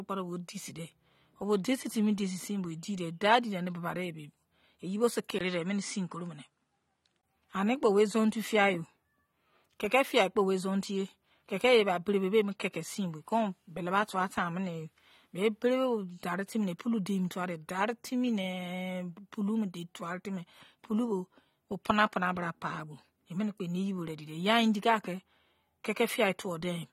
bo deisei dei bo deisei timi ne deisei bo dadidei yeibo sei kirida emini osin kuromodon anikpo wei izon-otun ye kike ye ba beribe bo emo kekesinbo yai bene tuwa daride bei beribe bon daritani neibo emeni pulon deimutuwa dei pula bo pina pina bra baibo emi eni